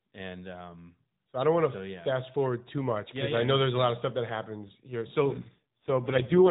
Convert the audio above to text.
And um, so I don't want to so, yeah. fast forward too much because yeah, yeah, I know there's a lot of stuff that happens here. So, mm-hmm. so, but I do want